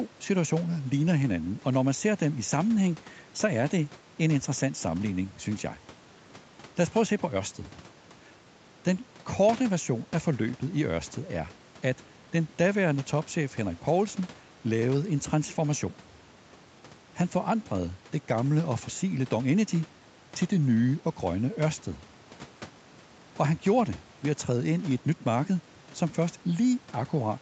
situationer ligner hinanden, og når man ser dem i sammenhæng, så er det en interessant sammenligning, synes jeg. Lad os prøve at se på Ørsted. Den korte version af forløbet i Ørsted er, at den daværende topchef Henrik Poulsen lavede en transformation. Han forandrede det gamle og fossile Dong Energy til det nye og grønne Ørsted. Og han gjorde det ved at træde ind i et nyt marked, som først lige akkurat